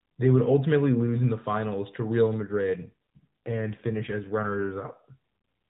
They would ultimately lose in the finals to Real Madrid, and finish as runners-up.